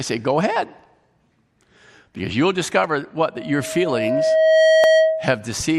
say, go ahead. Because you'll discover what? That your feelings have deceived